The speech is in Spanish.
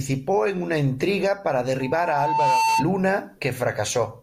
Participó en una intriga para derribar a Álvaro de Luna, que fracasó.